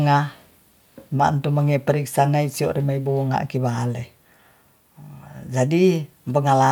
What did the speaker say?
ma'antum mangeperisa sio bunga akiwale jadi pengalaman